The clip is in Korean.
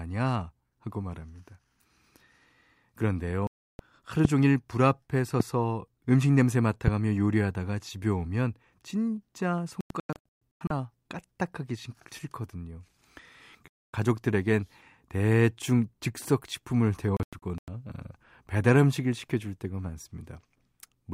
아니야? 하고 말합니다. 그런데요. 하루 종일 불 앞에 서서 음식 냄새 맡아가며 요리하다가 집에 오면 진짜 손가락 하나 까딱하기 싫거든요. 가족들에겐 대충 즉석 식품을 데워주거나 어, 배달 음식을 시켜줄 때가 많습니다.